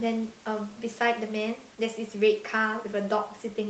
then um beside the man there's this red car with a dog sitting